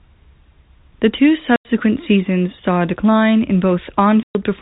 The two subsequent seasons saw a decline in both on-field